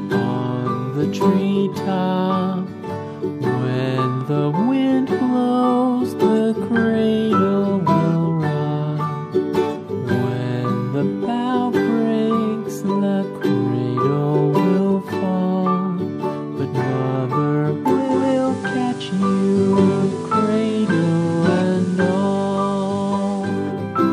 on the treetop when the wind blows. catch you cradle and all.